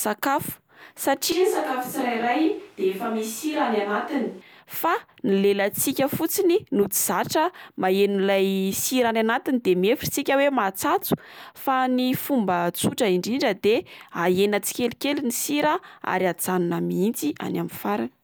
sakafo satria ny sakafo tsirairay de efa misy sira any anatiny fa ny lelantsika fotsiny no tsy zatra maheno ilay sira any anatiny de mihevitra tsika oe mahatsatso fa ny fomba tsotra indrindra de ahena tsikelikely ny sira ary ajanona mihitsy any amin'ny farany.